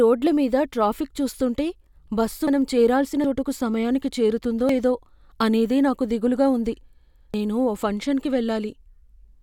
రోడ్ల మీద ట్రాఫిక్ చూస్తుంటే, బస్సు మనం చేరాల్సిన చోటుకి సమయానికి చేరుతుందో లేదో అనేదే నాకు దిగులుగా ఉంది. నేను ఓ ఫంక్షన్కి వెళ్ళాలి.